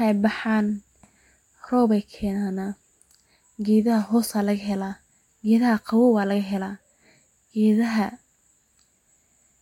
ey baxaan roob ey kenaana, geedhaha hoos ayaa lagahelaa geedhaha qawoow ayaa lagahelaa, geedhaha